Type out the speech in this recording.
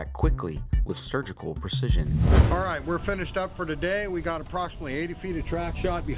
quickly with surgical precision. All right, we're finished up for today. We got approximately 80 feet of track shot